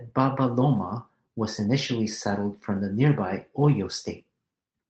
Babaloma was initially settled from the nearby Oyo State.